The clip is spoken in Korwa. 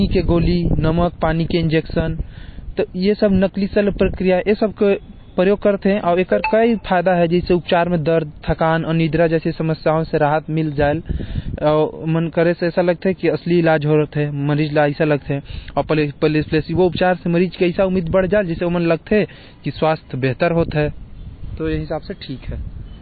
गोली खवा के अउ पानी के इंजेक्शन लगा के मरीज के सेहतमंद बना देथे।